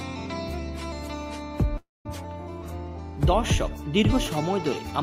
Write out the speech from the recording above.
দর্শক দীর্ঘ সময় ধরে